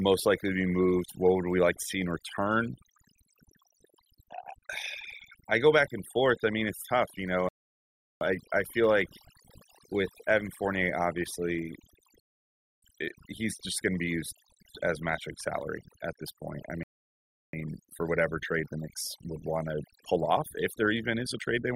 most likely to be moved. What would we like to see in return? Uh, I go back and forth. I mean, it's tough. You know, I, I feel like with Evan Fournier, obviously, it, he's just going to be used as matching salary at this point. I mean, for whatever trade the Knicks would want to pull off, if there even is a trade they